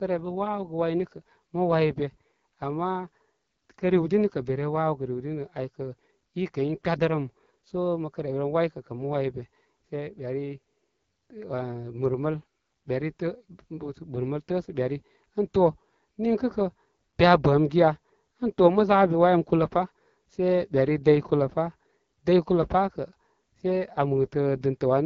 kə re be waw ogə waymi kə' mə way be ama kə rwidini rə ai kə i kə in kpyedərəm sə mə kə re be ren waykə- kə- mə waybe sə beri ah murməl beri təə murməl təəsə beri ə to niŋkə' kə be bəm giya ən to məzu be wayem kələpa sai beri dəy kulə pa dəy kulə pa kə', sai aa mɨtə dɨntə wanə